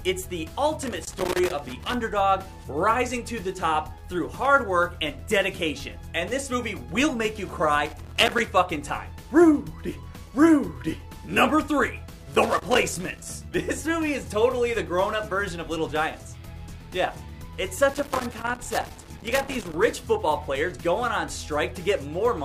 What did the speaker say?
It's the ultimate story of the underdog rising to the top through hard work and dedication. And this movie will make you cry every fucking time. Rudy, Rudy. Number three, The Replacements. This movie is totally the grown-up version of Little Giants. Yeah, it's such a fun concept. You got these rich football players going on strike to get more